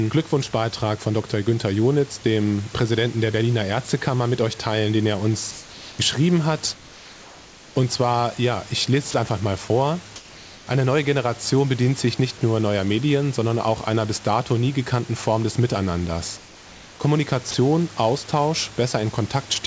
Glückwunschbeitrag von Dr. Günther Jonitz, dem Präsidenten der Berliner Ärztekammer, mit euch teilen, den er uns geschrieben hat. Und zwar, ja, ich lese es einfach mal vor. Eine neue Generation bedient sich nicht nur neuer Medien, sondern auch einer bis dato nie gekannten Form des Miteinanders. Kommunikation, Austausch, besser in Kontakt